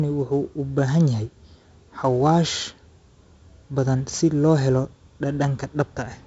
wuxuu u baahan yahay xawaash badan si loo helo dhadhanka dhabta ah.